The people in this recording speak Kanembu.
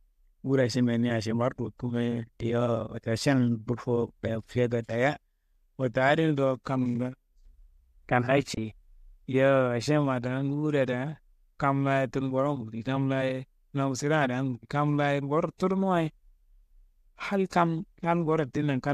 nguri ašemma niyi ašemmaro dokumoye. Yowo wote ašem bul fiyaka dayiya. Wote adin dowo kamma ngaayo kannayi ceyi, yowo ašem daa nguria daa, kam laa- ye tudu nguron nguriyi, kam laa- ye nangu sirea daan, kam laa- ye nguroro tudunu wayi hal kam, kam nguroro tidinayen kal